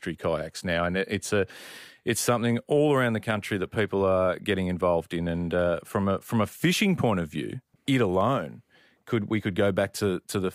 kayaks now, and it, it's a it's something all around the country that people are getting involved in. And uh, from a from a fishing point of view, it alone could we could go back to to the